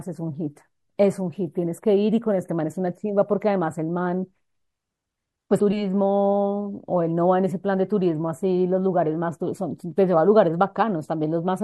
es un hit, es un hit, tienes que ir y con este man es una chimba, porque además el man, pues turismo, o él no va en ese plan de turismo, así los lugares más, tu- son, pues se va a lugares bacanos, también los más